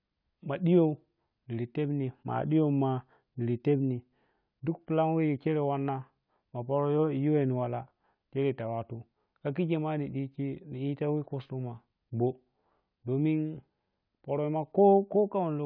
ma ɗiyo niri tepni ma ɗiyon ma niri tepni duk plan we khere wauna ma pərə yiwa neh wala h khire ta wattu kha khi khe a ni diti niyi ta customer boh domin pərə ma khoi kha wani